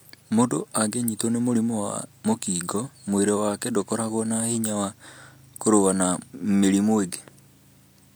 Mũndũ angĩnyitwo nĩ mũrimũ wa HIV, mwĩrĩ wake ndũkoragwo na hinya wa kũrũa na mĩrimũ ĩngĩ.